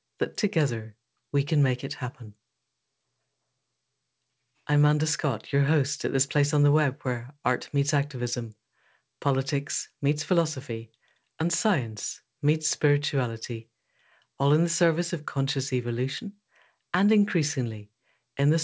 that together we can make it happen. I'm Manda Scott, your host at this place on the web where art meets activism, politics meets philosophy, and science meets spirituality, all in the service of conscious evolution and increasingly in the